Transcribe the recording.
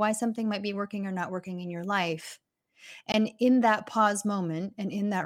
why something might be working or not working in your life and in that pause moment and in that